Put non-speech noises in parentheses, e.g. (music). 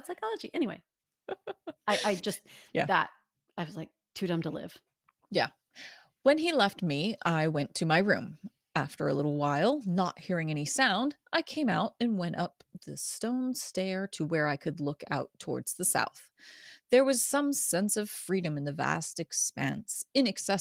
psychology. Anyway, I, I (laughs) just yeah. that I was like too dumb to live. Yeah. When he left me, I went to my room. After a little while, not hearing any sound, I came out and went up the stone stair to where I could look out towards the south. There was some sense of freedom in the vast expanse, inaccessible